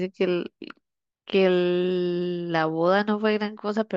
que, el- que el- la boda no fue gran cosa, pero